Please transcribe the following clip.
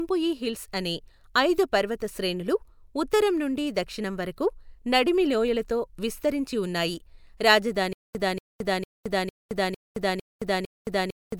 Jampui hills అనే ఐదు పర్వత శ్రేణులు ఉత్తరం నుండి దక్షిణం వరకు నడిమి లోయలతో విస్తరించి ఉన్నాయి. రాజధాని